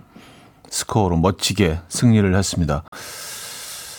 스코어로 멋지게 승리를 했습니다.